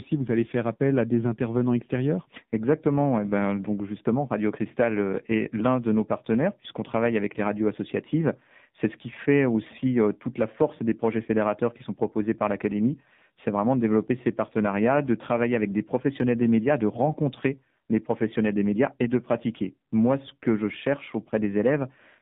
aussi, vous allez faire appel à des intervenants extérieurs Exactement. Eh ben, donc justement, Radio Cristal est l'un de nos partenaires puisqu'on travaille avec les radios associatives. C'est ce qui fait aussi toute la force des projets fédérateurs qui sont proposés par l'Académie. C'est vraiment de développer ces partenariats, de travailler avec des professionnels des médias, de rencontrer les professionnels des médias et de pratiquer. Moi, ce que je cherche auprès des élèves,